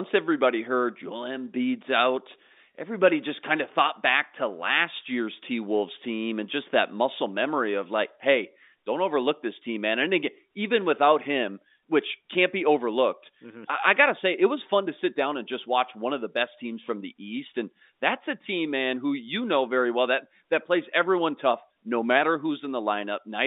once everybody heard Joel Embiid's out, everybody just kind of thought back to last year's T Wolves team and just that muscle memory of like, hey, don't overlook this team, man. And again, even without him, which can't be overlooked, mm-hmm. I, I got to say, it was fun to sit down and just watch one of the best teams from the East. And that's a team, man, who you know very well that that plays everyone tough, no matter who's in the lineup, night